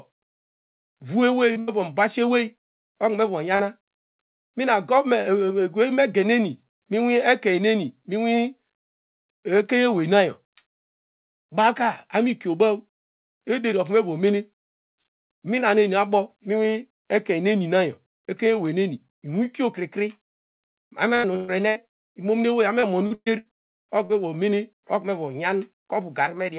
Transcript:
vua ewey evo mabasi ewey ubo kru eva nyana mina govment ewey nu me geneni inwi ekemeni mi inwi ekeiny ewenanyo bawka abo mi kiobaw ederi otanu mevo mene mina eni abo mu inwi ekeneni nayo ekeny eweyni inwikio kri kri abo mo enudrene imomiewey abo me monu idier oknon vo mene oknu vo nyan gari media